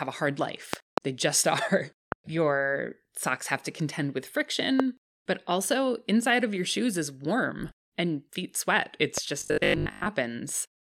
have a hard life. They just are. Your socks have to contend with friction, but also inside of your shoes is warm and feet sweat. It's just a thing that happens.